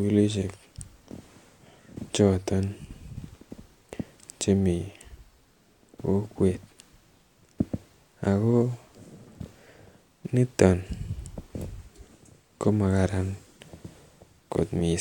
sukulishek choton chemi kokwet. Ako niton komakaran kot